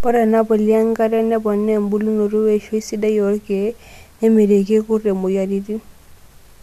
Ore ena puliya enkare neponaa embulunoto weishioi sidai oorkiek, nemitiki irkurt omoyiaritin.